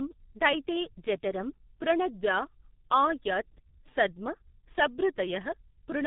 ధైథే జఠరమ్ పృణధ్యా ఆ యత్ సద్మ సభృతయః